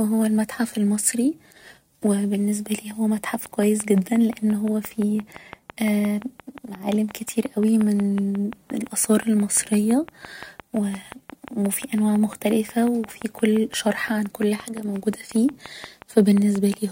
و هو المتحف المصري و بالنسبالي هو متحف كويس جدا لان هو فيه معالم كتير اوي من الآثار المصرية و في أنواع مختلفة و في شرح عن كل حاجة موجودة فيه فبالنسبالي